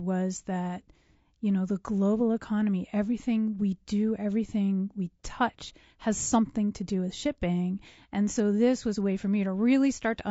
was that, you know, the global economy, everything we do, everything we touch has something to do with shipping. And so this was a way for me to really start to